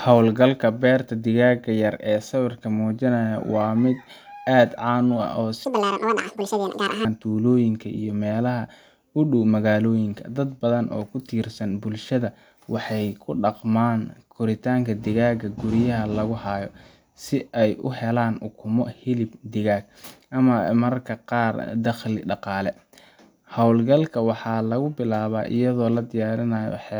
Hawlgalka beerta digaagga yar ee sawirku muujinayo waa mid aad u caan ah oo si ballaaran uga dhacda bulshadeenna, gaar ahaan tuulooyinka iyo meelaha u dhow magaalooyinka. Dad badan oo ku tirsan bulshada waxay ku dhaqmaan korinta digaagga guryaha lagu hayo, si ay u helaan ukumo, hilib digaag ah, iyo mararka qaar dakhli dhaqaale. Hawlgalka waxaa lagu bilaabaa iyadoo la diyaariyo